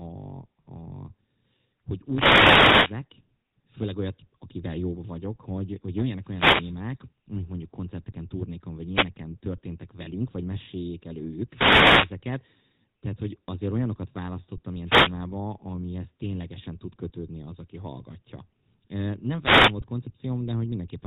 a, a hogy úgy kérdezzek, főleg olyat, akivel jobb vagyok, hogy, hogy jöjjenek olyan témák, amik mondjuk koncerteken, turnékon, vagy ilyeneken történtek velünk, vagy meséljék el ők ezeket. Tehát, hogy azért olyanokat választottam ilyen témába, amihez ténylegesen tud kötődni az, aki hallgatja. Nem feltétlenül volt koncepcióm, de hogy mindenképpen